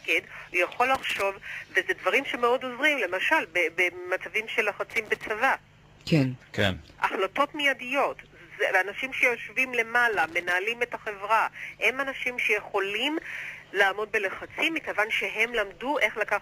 הוא יכול לחשוב, וזה דברים שמאוד עוזרים, למשל, במצבים של לחצים בצבא. כן. כן. החלטות מיידיות, זה אנשים שיושבים למעלה, מנהלים את החברה, הם אנשים שיכולים לעמוד בלחצים, מכיוון שהם למדו איך לקחת